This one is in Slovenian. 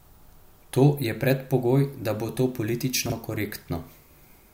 To je predpogoj, da bo to politično korektno.